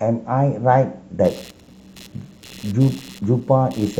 am I right that Juba is